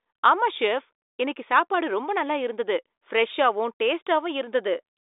ஆமா, செஃப், இன்னிக்கு சாப்பாடு ரொம்ப நல்லா இருந்தது. ஃபிரெஷ்ஷாவும், டேஸ்ட்டாவும் இருந்தது